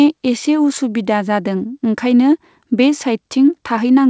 एसे उसुबिदा जादों ओंखायनो बे साइडथिं थाहैनांगौ